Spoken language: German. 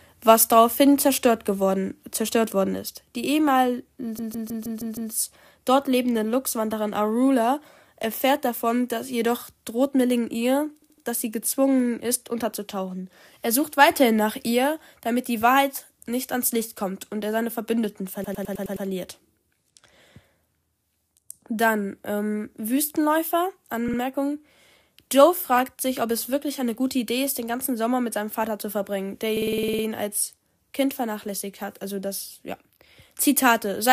was daraufhin zerstört, geworden, zerstört worden ist. Die ehemals dort lebende Luchswanderin Arula erfährt davon, dass jedoch droht Milling ihr, dass sie gezwungen ist, unterzutauchen. Er sucht weiterhin nach ihr, damit die Wahrheit nicht ans Licht kommt und er seine Verbündeten verliert. Dann ähm, Wüstenläufer, Anmerkung. Joe fragt sich, ob es wirklich eine gute Idee ist, den ganzen Sommer mit seinem Vater zu verbringen, der ihn als Kind vernachlässigt hat. Also das, ja. Zitate. Sei